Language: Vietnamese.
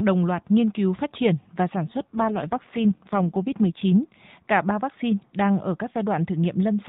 đồng loạt nghiên cứu phát triển và sản xuất 3 loại vaccine phòng COVID-19. Cả 3 vaccine đang ở các giai đoạn thử nghiệm lâm